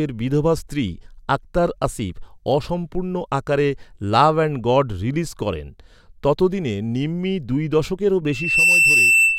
বিধবা স্ত্রী, আখতার আসিফ অসম্পূর্ণ আকারে ‘লাভ অ্যান্ড গড’ রিলিজ করেন। ততদিনে নিম্মি দুই দশকেরও বেশি সময় ধরে